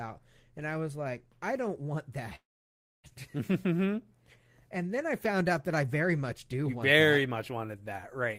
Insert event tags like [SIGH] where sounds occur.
about and I was like I don't want that. [LAUGHS] Mm-hmm. and then I found out that I very much do you want very that. much wanted that, right?